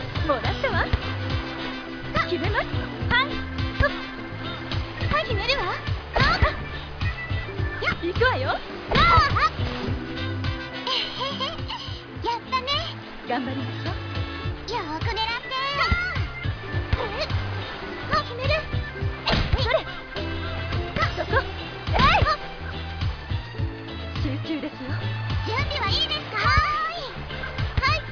集中ですよ準備はいいですかはいはい